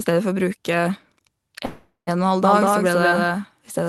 stedet for å bruke en og halv dag så ble det i stedet to og en halv dag.